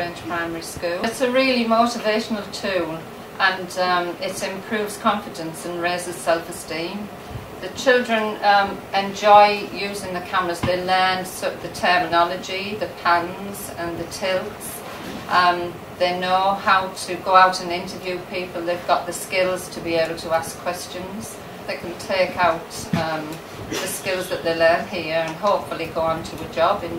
Grange Primary School. It's a really motivational tool and um, it improves confidence and raises self-esteem children um, enjoy using the cameras. They learn sort of the terminology, the pans and the tilts. Um, they know how to go out and interview people. They've got the skills to be able to ask questions. They can take out um, the skills that they learn here and hopefully go on to a job in